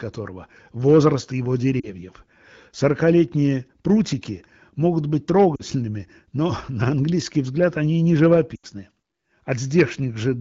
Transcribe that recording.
которого – возраст его деревьев. Сорокалетние прутики могут быть трогательными, но на английский взгляд они не живописны. От здешних же